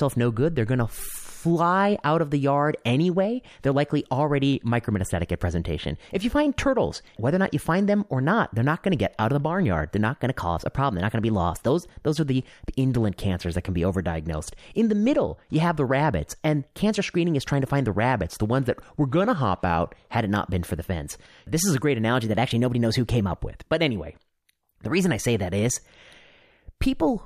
yourself no good. They're going to fly out of the yard anyway. They're likely already micrometastatic at presentation. If you find turtles, whether or not you find them or not, they're not going to get out of the barnyard. They're not going to cause a problem. They're not going to be lost. Those, those are the, the indolent cancers that can be overdiagnosed. In the middle, you have the rabbits, and cancer screening is trying to find the rabbits, the ones that were going to hop out had it not been for the fence. This is a great analogy that actually nobody knows who came up with. But anyway, the reason I say that is people